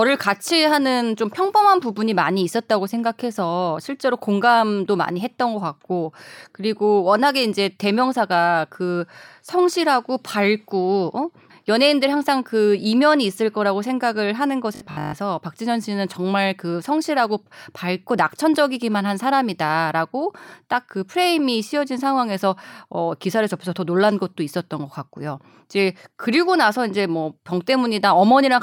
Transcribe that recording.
결을 같이 하는 좀 평범한 부분이 많이 있었다고 생각해서 실제로 공감도 많이 했던 것 같고 그리고 워낙에 이제 대명사가 그 성실하고 밝고 어? 연예인들 항상 그 이면이 있을 거라고 생각을 하는 것에 반해서 박진현 씨는 정말 그 성실하고 밝고 낙천적이기만 한 사람이다라고 딱 그 프레임이 씌워진 상황에서 어, 기사를 접해서 더 놀란 것도 있었던 것 같고요. 이제 그리고 나서 이제 뭐 병 때문이다 어머니랑